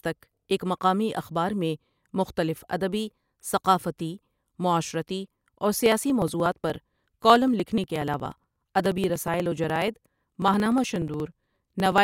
تک ایک مقامی اخبار میں مختلف ادبی ،ثقافتی، معاشرتی، اور سیاسی موضوعات پر کالم لکھنے کے علاوہ ادبی رسائل وجرائد ماہنامہ شندور، نواۓ